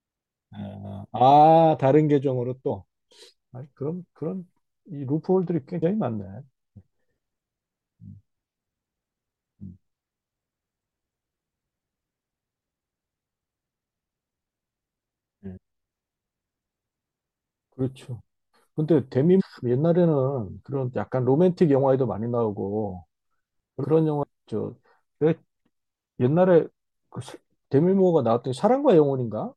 아, 아, 다른 계정으로 또. 아니, 그럼, 그런, 이 루프홀들이 꽤- 굉장히 많네. 음, 음, 음. 그렇죠. 근데 데미 참 옛날에는 그런 약간 로맨틱 영화에도 많이 나오고 그런 영화에 저, 옛날에 그 사- 데밀모어가 나왔던 사랑과 영혼인가?